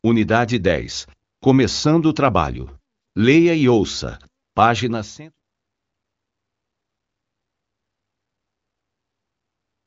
Unidade 10. Começando o trabalho. Leia e ouça. Página 131. Definição: